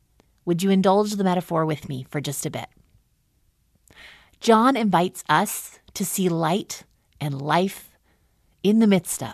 would you indulge the metaphor with me for just a bit? John invites us to see light and life in the midst